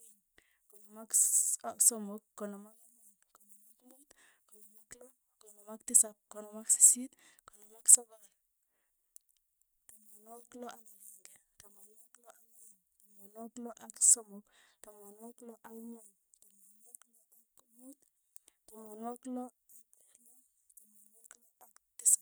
aeng', konom ak somok, konom ak ang'wan. konom ak muut, konom ak loo, konom ak tisap, konom ak sisiit, konom ak sogol, tamanwogik loo, tamanwogik loo ak akeng'e, tamanwogik loo ak aeng', tamanwogik loo ak somok, tamanwogik loo ak ang'wan, tamanwogik loo ak muut, tamanwogik loo ak tisap,